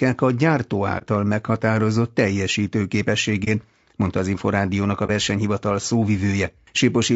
a gyártó által meghatározott teljesítőképességén, mondta az Inforádiónak a versenyhivatal szóvivője. Sipos